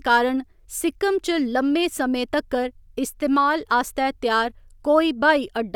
कारण सिक्किम च लम्मे समें तक्कर इस्तेमाल आस्तै त्यार कोई ब्हाई अड्डा